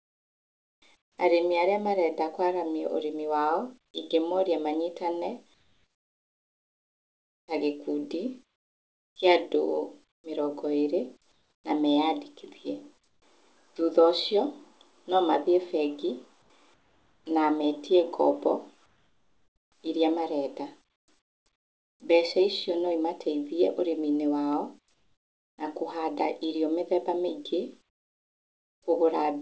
Arĩmi arĩa marenda kwaramia ũrĩmi wao, ingĩmoria manyitane ta gĩkundi kĩa andũ mĩrongo ĩrĩ na meyandĩkithie. Na thutha ũcio no mathiĩ bengi na metie ngombo iria marenda. Mbeca icio no imateithie ũrĩmi-inĩ wao na kũhanda irio mĩthemba mĩingĩ, kũgũra